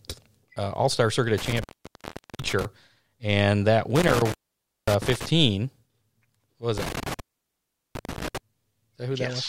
uh, All Star Circuit of And that 15. What was that who yes.